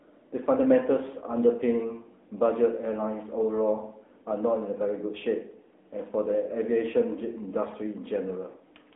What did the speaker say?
the fundamentals underpinning budget airlines overall are not in a very good shape and for the aviation industry in general